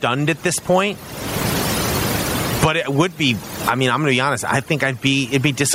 stunned at this point, but it would be, I mean, I'm going to be honest, I think I'd be, it'd be